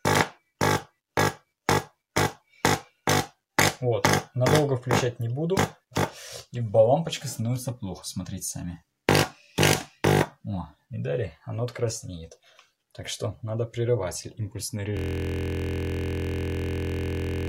Вот. Надолго включать не буду. Ибо лампочка становится плохо. Смотрите сами. И далее оно краснеет. Так что надо прерывать импульсный режим.